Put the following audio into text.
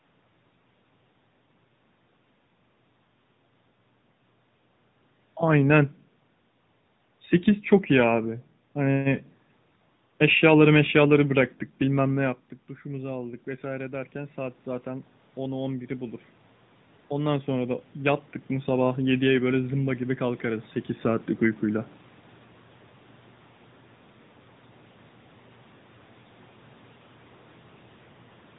Aynen. 8 çok iyi abi. Hani Eşyaları meşyaları bıraktık, bilmem ne yaptık, duşumuzu aldık vesaire derken saat zaten 10'u 11'i bulur. Ondan sonra da yattık mı sabah 7'ye böyle zımba gibi kalkarız 8 saatlik uykuyla.